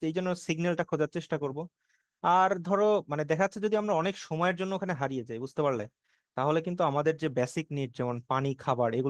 এই জন্য সিগন্যালটা খোঁজার চেষ্টা করব আর ধরো মানে দেখা যাচ্ছে যদি আমরা অনেক সময়ের জন্য ওখানে হারিয়ে যাই বুঝতে পারলে তাহলে কিন্তু আমাদের যে বেসিক নিড যেমন পানি খাবার এগুলোর